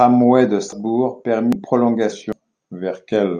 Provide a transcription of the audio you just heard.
Tramway de Strasbourg permit une prolongation vers Kehl.